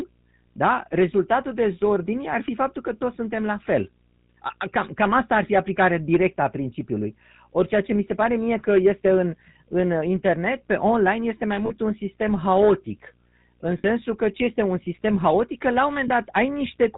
da, rezultatul dezordinii ar fi faptul că toți suntem la fel. Cam, cam asta ar fi aplicarea directă a principiului. Orice ce mi se pare mie că este în, în internet, pe online, este mai mult un sistem haotic. În sensul că ce este un sistem haotic? Că la un moment dat ai niște